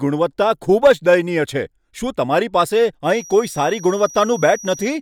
ગુણવત્તા ખૂબ જ દયનીય છે. શું તમારી પાસે અહીં કોઈ સારી ગુણવત્તાનું બેટ નથી?